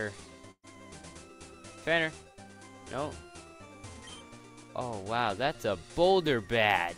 Trainer, no. Oh, wow, that's a boulder badge.